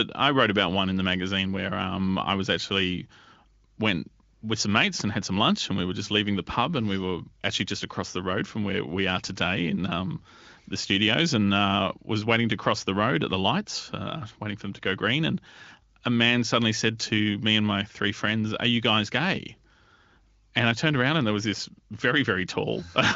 I wrote about one in the magazine where um, I was actually went with some mates and had some lunch, and we were just leaving the pub, and we were actually just across the road from where we are today in um, the studios, and uh, was waiting to cross the road at the lights, uh, waiting for them to go green, and a man suddenly said to me and my three friends, Are you guys gay? And I turned around and there was this very, very tall,